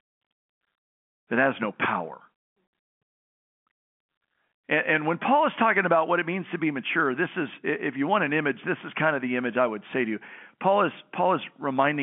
that has no power. And, and when Paul is talking about what it means to be mature, this is, if you want an image, this is kind of the image I would say to you. Paul is, Paul is reminding